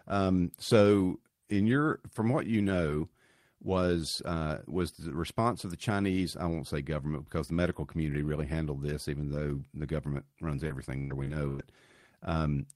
Um, so, in your, from what you know, was uh, was the response of the Chinese. I won't say government because the medical community really handled this, even though the government runs everything there. We know, but um,